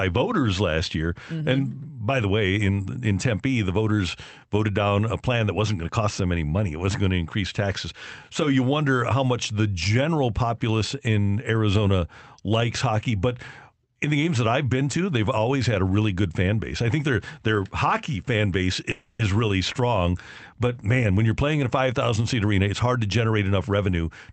by voters last year, mm-hmm. and by the way, in in Tempe, the voters voted down a plan that wasn't going to cost them any money. It wasn't going to increase taxes. So you wonder how much the general populace in Arizona likes hockey, but in the games that I've been to, they've always had a really good fan base. I think their their hockey fan base is really strong, but man, when you're playing in a 5,000 seat arena, it's hard to generate enough revenue